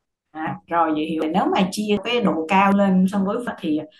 à rồi vậy hiểu thì nếu mà chia cái độ cao lên sân đối á, thì